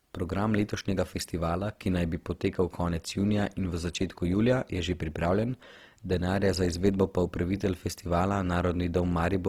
Program letošnjega festivala, ki naj bi potekal konec junija in v začetku julija, je že pripravljen, denarja za izvedbo pa upravitelj festivala, Narodni dom Maribor,